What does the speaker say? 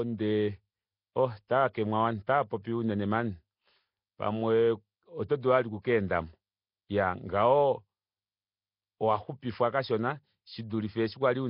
ndee oo otavakemwa wani otava popiwa unene pamwe otodulu vali oku kaendamo iyaa ngaho owaxupifwa kashona shidulife eshi kwali una